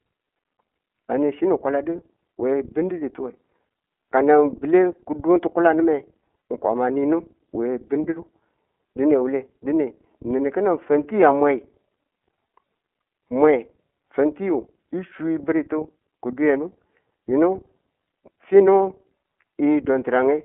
ane chi ni kwaladu we bi̱ndidituwe ka nang bile ku dum ntikulamine ng Kwama a ni nin, ni Kwama a ni nin dine wule nin ki̱ning fanti wa mwe mwe fantiyu wu chuu bi̱ritu ki dwiyenu yinu finu yi ee dwanturangye